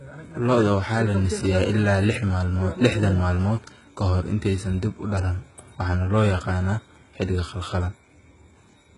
Lo'da waxaa la nasiyaa ilaa 60 maalmood ka hor intaysan dib u dhalan, waxaana loo yaqaannaa xilliga qallalan.